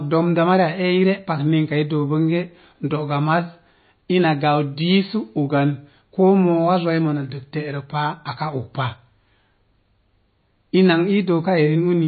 demda mariya ei i re’ pak ninka i doo bonge do'ga maz ina gau dii su ogan ko moo waz a dəg te'rə páá aka og pa. Ina n ii dooka eni uni.